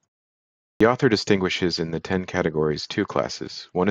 The author distinguishes in the ten categories two classes, one